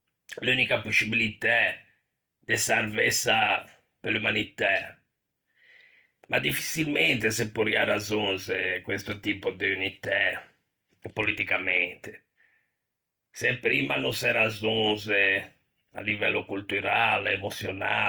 l'unica poscibilitæ de sarvessa pe l'ummanitæ, ma diffiçilmente se porrià razzonze questo tipo de unitæ, politicamente, se primma no se razzonze à livello colturale, emoçionale,